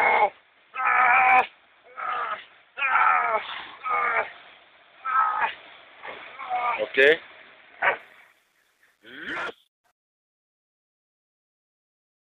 Okay. Yes!